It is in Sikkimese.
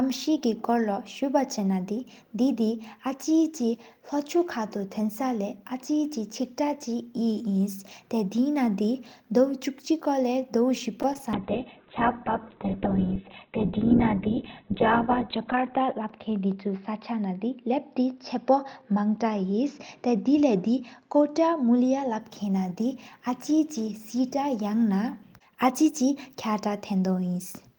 ཨིན་དོ་ནེ་ཤིཡ་གི་ནམསི་གི་སྐོར་ལོ་སུ་བ་ཆེ་ན་དི། དི་དི་ཨ་ཅི་ཆི་ལོ་བཅུ་གི་ཁ་ཐུ་བརྟན་ས་ལ། ཨ་ཅི་ཆི་ཆེག་ཏ་ཆིག་ཡེ་ཨིན་ཏཱེ་དེ་ན་དི། ཟླ་བའུ་བཅུ་གཅིག་ཀུ་ལེ་ཟླ་བའོ་གཟེབ་པ་སངས་ཏ་ཡི། ཆབ་བབ་དའི་ཏོ་ཡིན་ཏ་ཡི་ན་དི། ཇ་བ་ཇ་ཀཱ་ཏཱ་ལ་བ་ཀན་ས་ཅལ་དི་ཤུ་ན་དི། ལ་བ་ཏི་ཆབ་པོ་མང་ཏ་ཧེ་ཏ་ཡི་ལེ་དི། ཅོ་ཏ་མུལི་ཡ་ལ་བ་ཁེན་ན་དི། ཨ་ཅི་ཆི་སེ་ཏ་ཡ་ན་ཨ་ཅི་ཁི་ཁ་ཏའོ་ལུ་རྡོ་ཨི་ན།